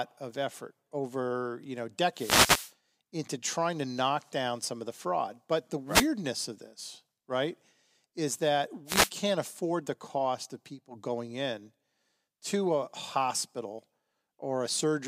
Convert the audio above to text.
of effort over you know decades into trying to knock down some of the fraud. But the right. weirdness of this, right, is that we can't afford the cost of people going in to a hospital or a surgery